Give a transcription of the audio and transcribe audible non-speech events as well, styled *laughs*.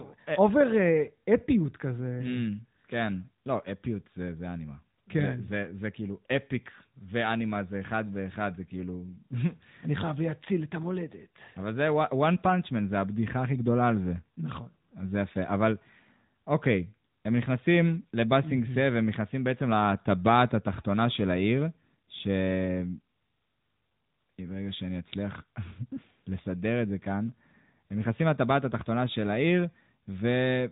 אה, אובר אה, אפיות כזה. Mm, כן. לא, אפיות זה אנימה. כן. זה כאילו אפיק ואנימה זה אחד ואחד, זה כאילו... אני חייב להציל את המולדת. אבל זה one punch man, זה הבדיחה הכי גדולה על זה. נכון. אז זה יפה, אבל אוקיי, הם נכנסים לבאסינג אוקיי. סה, והם נכנסים בעצם לטבעת התחתונה של העיר, ש... ברגע שאני אצליח *laughs* לסדר את זה כאן, הם נכנסים לטבעת התחתונה של העיר, ו...